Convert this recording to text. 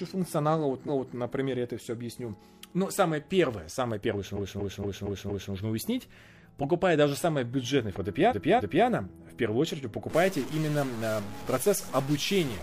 функционала, вот на примере это все объясню. Но самое первое, самое первое, что нужно уяснить, покупая даже самое бюджетное фортепиано, в первую очередь вы покупаете именно э, процесс обучения